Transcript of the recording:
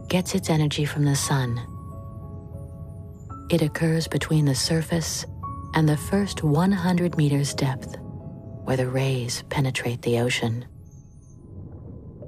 gets its energy from the sun. It occurs between the surface and the first 100 meters depth, where the rays penetrate the ocean.